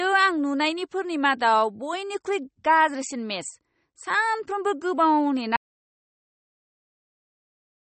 आं नुनायनिफोरनि मादाव बयनिख्रुइ गाज्रिसिन मेस! सानफ्रोमबो गोबाव नेनाङो गुसु!